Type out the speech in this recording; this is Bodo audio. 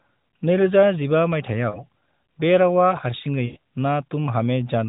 2015 मायथाइयाव, बे रावआ हारसिङै "ना तुम हमें जान'"